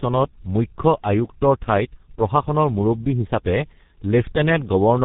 চনত মুখ্য আয়ুক্তৰ ঠাইত প্ৰশাসনৰ মুৰব্বী হিচাপে লেফটেনেণ্ট গৱৰ্ণৰৰ